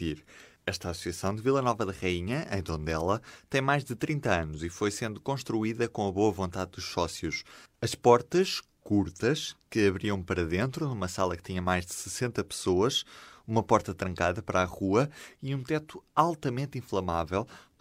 Esta associação de Vila Nova de Rainha, em Tondela, tem mais de 30 anos e foi sendo construída com a boa vontade dos sócios. As portas, curtas, que abriam para dentro, numa sala que tinha mais de 60 pessoas, uma porta trancada para a rua e um teto altamente inflamável